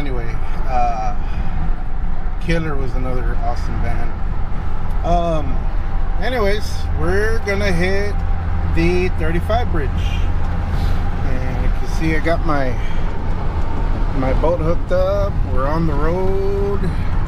anyway, uh, Killer was another awesome band. Um, anyways, we're gonna hit the 35 bridge. And you can see I got my my boat hooked up. We're on the road.